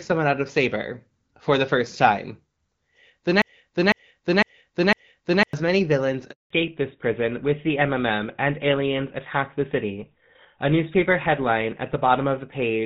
someone out of Saber, for the first time. The next as many villains escape this prison with the MMM and aliens attack the city. A newspaper headline at the bottom of the page